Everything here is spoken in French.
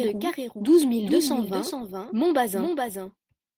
de Carreyrou, douze mille deux cent vingt Montbazens